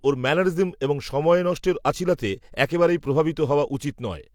ওর mannerism এবং সময় নষ্টের অছিলাতে একেবারেই প্রভাবিত হওয়া উচিত নয়